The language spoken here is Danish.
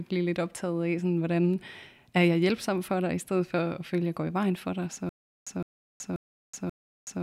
blive lidt optaget af, sådan, hvordan er jeg hjælpsom for dig, i stedet for at føle, at jeg går i vejen for dig, så